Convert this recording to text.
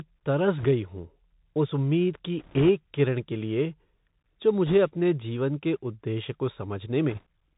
तरस गई हूँ उस उम्मीद की एक किरण के लिए जो मुझे अपने जीवन के उद्देश्य को समझने में